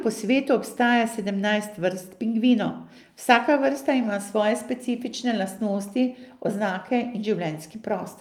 po svetu obstaja sedemnajst vrst pingvinov, vsaka vrsta ima svoje specifične lastnosti, oznake in življenjski prostor.